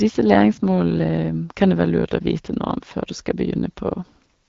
Disse læringsmål kan det være lurt å vite noe om før du skal begynne på